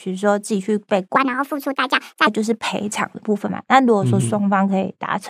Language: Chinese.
比如说自己去被关，然后付出代价，再就是赔偿的部分嘛。那如果说双方可以达